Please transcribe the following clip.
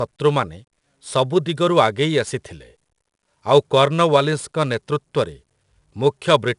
ଶତୃମାନେ ସବୁ ଦିଗରୁ ଆଗେଇ ଆସିଥିଲେ, ଆଉ କର୍ଣ୍ଣୱାଲିସ୍‌ଙ୍କ ନେତୃତ୍ୱରେ ମୁଖ୍ୟ